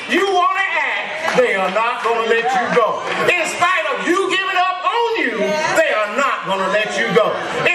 you want to act, they are not going to let you go.